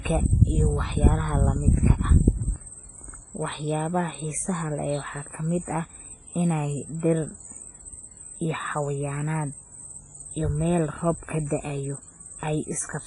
iyo waxyalaha lamidka ah, wax yabaha xiisa leh waxaa kamid ah inay dhir iyo xawayanad iyo Mel rob kada'ayo ay is